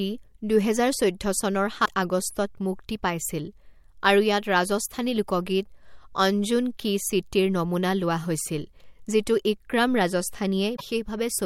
দুহেজাৰ চৈধ্য চনৰ সাত আগষ্টত মুক্তি পাইছিল, আৰু ইয়াত ৰাজস্থানী লোকগীত অঞ্জুন কি ছীতিৰ নমুনা লোৱা হৈছিল যিটো ইক্ৰাম ৰাজস্থানীয়ে বিশেষভাৱে